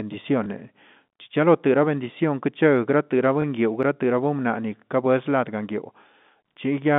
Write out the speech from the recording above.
bendicione chicharotega bendición che gratera buin wgratera buenani ka bues ladgan yow chiya